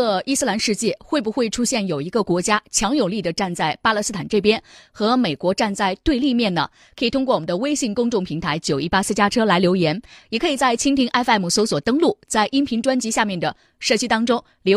个伊斯兰世界，会不会出现有一个国家强有力的站在巴勒斯坦这边，和美国站在对立面呢？可以通过我们的微信公众平台“九一八私家车”来留言，也可以在蜻蜓 FM 搜索登录，在音频专辑下面的。社区当中留